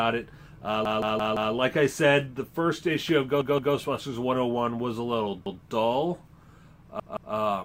it. Uh, like I said, the first issue of Ghostbusters 101 was a little dull. Um,